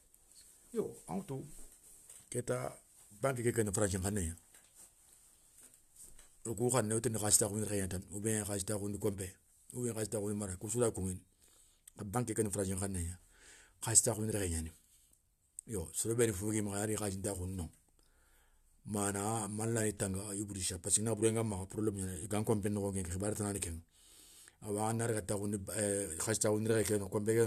Yo aŋa tou kéta bank kékéna français nkhané gna, wo kou khané wotini khalissi takhoundi rékhé gna tane oubien khaliss takhoundi konpé, ou khaliss takhoundi mara koussou ray koŋi. Banké kéni français nkhané gna khalissi takhoundi rékhé gnani. Yo soro béni fo gui makha i na dagui khalissi ni ntakhoundi mana malayi tanga iblissa parcek nabouré ŋa makha problémou gnana i ga nkonpé nokho nké khibaré tanani kéŋa. Awa anadaga takhoundi khalsi takhoundi rékhé ké konpé ké